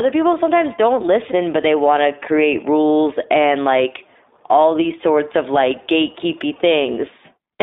other people sometimes don't listen, but they want to create rules and like all these sorts of like gatekeepy things.